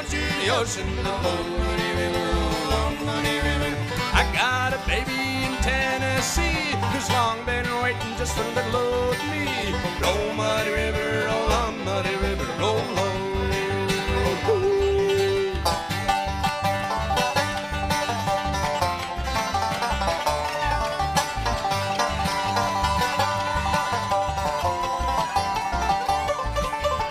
the ocean, the Booney River, River. I got a baby in Tennessee who's long been waiting just a little old me. river.